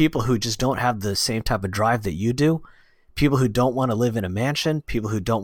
people who just don't have the same type of drive that you do, people who don't want to live in a mansion, people who don't